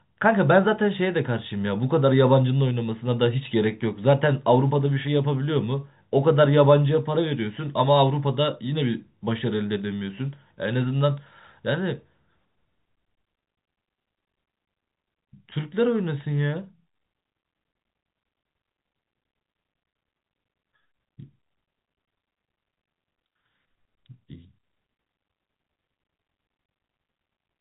Kanka ben zaten şeye de karşıyım ya. Bu kadar yabancının oynamasına da hiç gerek yok. Zaten Avrupa'da bir şey yapabiliyor mu? O kadar yabancıya para veriyorsun ama Avrupa'da yine bir başarı elde edemiyorsun. En azından yani Türkler oynasın ya.